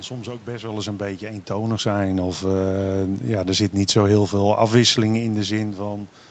soms ook best wel eens een beetje eentonig zijn. Of ja, er zit niet zo heel veel afwisseling in de zin van